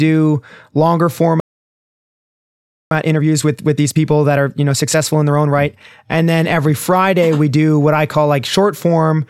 do longer format interviews with, with these people that are, you know, successful in their own right. And then every Friday we do what I call like short form.